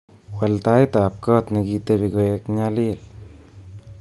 Wal taitab kot nekiteben koeng nyalil